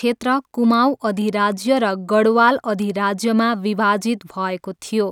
क्षेत्र कुमाऊँ अधिराज्य र गढवाल अधिराज्यमा विभाजित भएको थियो।